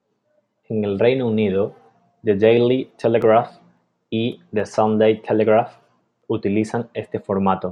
En el Reino Unido, "The Daily Telegraph" y "The Sunday Telegraph" utilizan este formato.